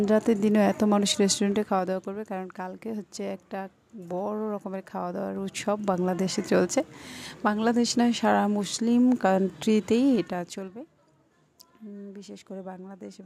রাতের দিনেও এত মানুষ রেস্টুরেন্টে খাওয়া দাওয়া করবে কারণ কালকে হচ্ছে একটা বড় রকমের খাওয়া দাওয়ার উৎসব বাংলাদেশে চলছে বাংলাদেশ নয় সারা মুসলিম কান্ট্রিতেই এটা চলবে বিশেষ করে বাংলাদেশ